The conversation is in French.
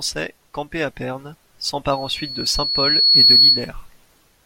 Français, campés à Pernes, s'emparent ensuite de Saint-Pol et de Lillers.